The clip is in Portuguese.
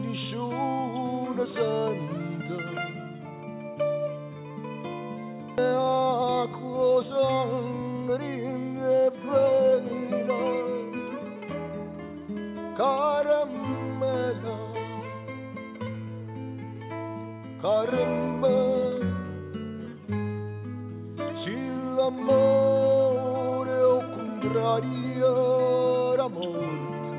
nisciuna santa ne ha acqua sangue in vena caramella Karım amor eu contraria a morte